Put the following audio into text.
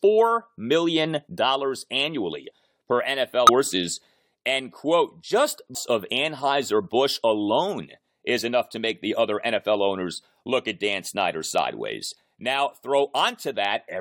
$4 million annually per NFL sources. And, quote, just the of Anheuser-Busch alone is enough to make the other NFL owners look at Dan Snyder sideways. Now, throw onto that